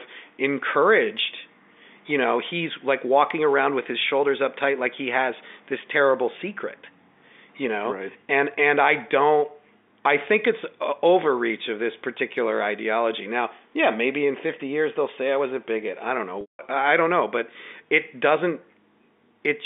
encouraged you know he's like walking around with his shoulders up tight like he has this terrible secret you know right. and and i don't i think it's overreach of this particular ideology now yeah maybe in 50 years they'll say i was a bigot i don't know what i don't know but it doesn't it